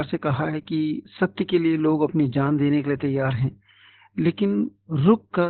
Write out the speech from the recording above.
से कहा है कि सत्य के लिए लोग अपनी जान देने के लिए तैयार हैं लेकिन रुक कर